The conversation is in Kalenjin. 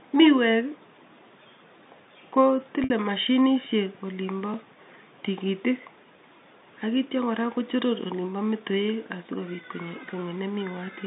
Miwek kotile mashinisiek olimbo tigitik akityo kochoror olimpo meteiwek asikopit konget ne miwat